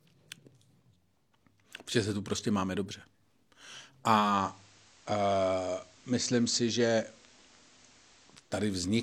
protože se tu prostě máme dobře. A e, myslím si, že tady